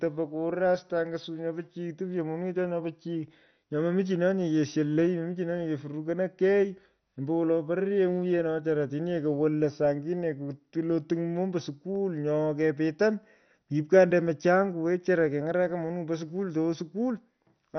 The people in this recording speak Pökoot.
topo koro astangasuunyo pichiy. topyo morechan nyo pichiy. Nyo momichinonyee kesholoi. memichininye kefurukonoi kei. ombowolo. pororyeny’u yeeno wechara otini yee kowo lo saangine. kulo otiny mombo skul nyo kepitan. yipwande mchango wecharu keny’araka. monung’u po skul towo skul.